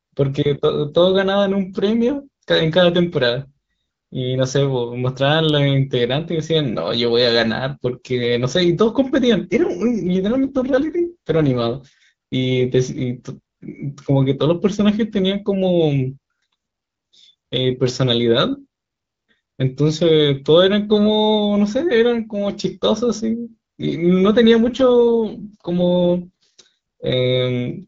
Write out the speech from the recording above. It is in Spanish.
porque to- todos ganaban un premio ca- en cada temporada. Y no sé, po, mostraban los integrantes y decían, no, yo voy a ganar, porque no sé, y todos competían. Era un- un- literalmente un reality, pero animado. Y, te- y to- como que todos los personajes tenían como eh, personalidad entonces, todos eran como, no sé, eran como chistosos, así. Y no tenía mucho como eh,